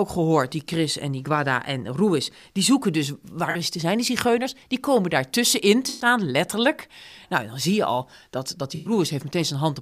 ook gehoord, die Chris en die Guada en Ruiz. Die zoeken dus, waar is, zijn die zigeuners? Die komen daar tussenin te staan, letterlijk. Nou, dan zie je al dat, dat die roes heeft meteen zijn hand op